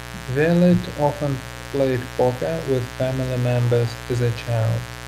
Violette often played poker with family members as a child.